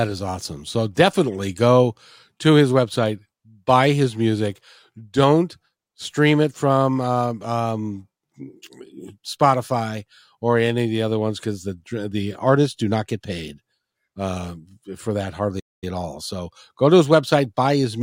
is awesome. So definitely go to his website, buy his music. Don't stream it from um, um, Spotify or any of the other ones because the the artists do not get paid uh, for that hardly at all. So go to his website, buy his